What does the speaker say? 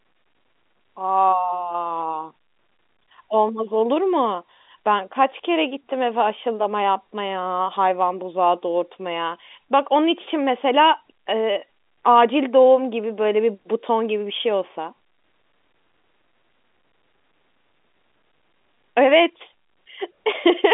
Aa. Olmaz olur mu? Ben kaç kere gittim eve aşılama yapmaya, hayvan buzağı doğurtmaya. Bak onun için mesela e, acil doğum gibi böyle bir buton gibi bir şey olsa. Evet.